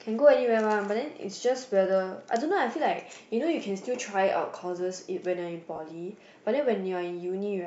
can go anyway where one but then is just whether don't know I feel like you know you can still try out courses it when you are in poly but then when you are in uni